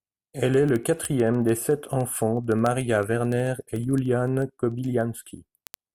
Elle est le quatrième des sept enfants de Maria Werner et Yulian Kobyliansky.